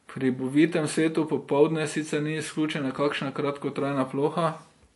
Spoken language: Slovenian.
V hribovitem svetu popoldne sicer ni izključena kakšna kratkotrajna ploha.